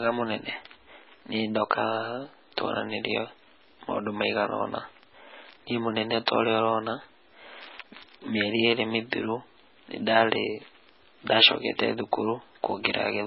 mũnene. Niĩ ndoka haha twaranĩrie maũndũ maigana ũna. Niĩ mũnene ota ũrĩa ũrona, mĩeri ĩrĩ mĩthiru nĩndarĩ nĩndacokete thukuru kuongerera